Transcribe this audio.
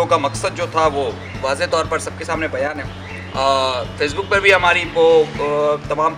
لوگوں کا مقصد جو تھا وہ واضح طور پر سب کے سامنے بیان ہے فیس بک پر بھی ہماری وہ تمام